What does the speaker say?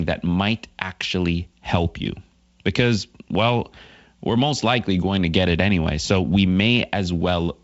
that might actually help you. Because, well, we're most likely going to get it anyway, so we may as well